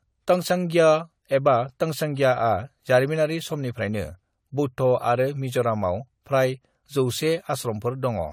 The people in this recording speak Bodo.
तंचांग्या एबा तंचंग्याआ जारिमिनारि समनिफ्रायनो बौद्ध आरो मिजोरामआव फ्राय जौसे आश्रमफोर दङ'।